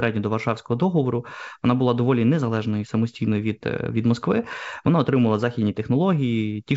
до Варшавського договору. Вона була доволі незалежною і самостійною від е, від Москви. Вона отримала західні технології,